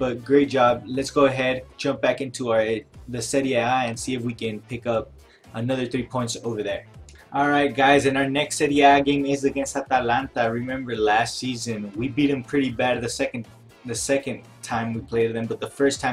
But great job. Let's go ahead, jump back into our the Serie A and see if we can pick up another three points over there. All right, guys, and our next Serie A game is against Atalanta. Remember last season we beat them pretty bad the second the second time we played them, but the first time